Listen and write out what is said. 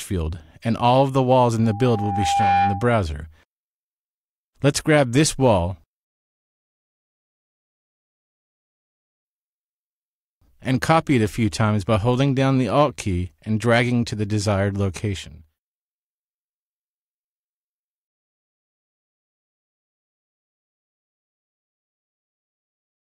field, and all of the walls in the build will be shown in the browser. Let's grab this wall and copy it a few times by holding down the Alt key and dragging to the desired location.